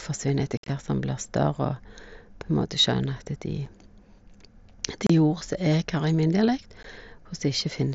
forsvinner etter hvert som han blir større og på en måte skjønner at de de er ord som jeg har i min dialekt, og som ikke finnes